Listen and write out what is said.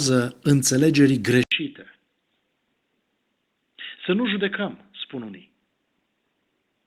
înțelegerii greșite. Să nu judecăm, spun unii. Pe de altă